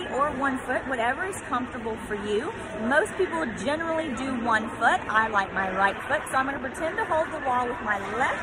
or one foot, whatever is comfortable for you. Most people generally do one foot. I like my right foot, so I'm going to pretend to hold the wall with my left